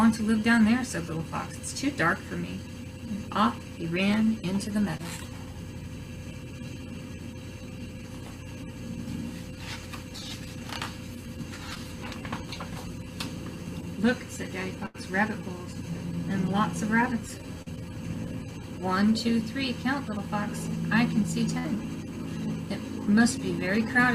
want to live down there, said Little Fox. It's too dark for me. And off he ran into the meadow. Look, said Daddy Fox, rabbit holes, and lots of rabbits. One, two, three, count, Little Fox. I can see ten. It must be very crowded